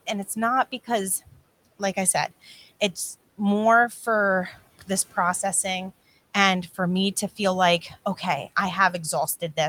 and it's not because, like I said, it's more for this processing and for me to feel like, okay, I have exhausted